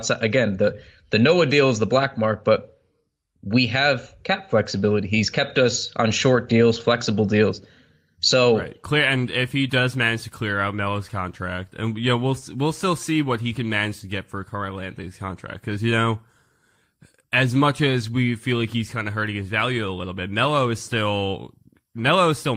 outside again the the Noah deal is the black mark, but we have cap flexibility. He's kept us on short deals, flexible deals. So right. clear, and if he does manage to clear out Melo's contract, and you know we'll we'll still see what he can manage to get for Carl Anthony's contract because you know as much as we feel like he's kind of hurting his value a little bit, Melo is still Melo is still